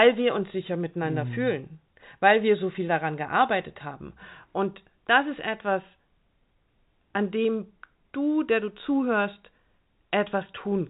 weil wir uns sicher miteinander mhm. fühlen, weil wir so viel daran gearbeitet haben. Und das ist etwas, an dem du, der du zuhörst, etwas tun